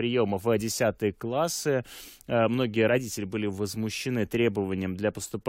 приема в 10 классы. Многие родители были возмущены требованием для поступающих